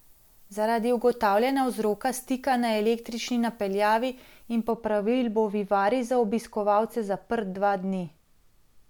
Zaradi ugotavljanja vzroka stika na električni napeljavi in popravil bo vivarij za obiskovalce zaprt dva dni.